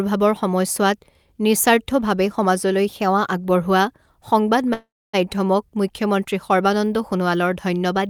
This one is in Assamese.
প্ৰাদুৰ্ভাৱৰ সময়ছোৱাত নিঃস্বাৰ্থভাৱে সমাজলৈ সেৱা আগবঢ়োৱা সংবাদ মাধ্যমক মুখ্যমন্ত্ৰী সৰ্বানন্দ সোণোৱালৰ ধন্যবাদ